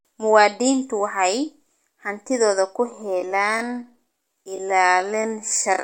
Muwaadiniintu waxay hantidooda ku helaan ilaalin